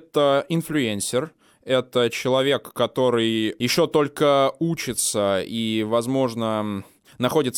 это инфлюенсер, это человек, который еще только учится и, возможно, находится